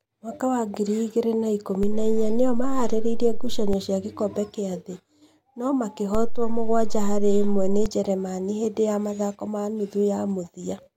mwaka wa ngiri igĩrĩ na ikũmi na inya nĩo maharĩire gucanio cia gĩkombe kĩa thĩ, no makĩhootwo mũgwanja harĩ ĩmwe nĩ Njĩrĩmani hĩndĩ ya mathako ma nuthu ya mũthia.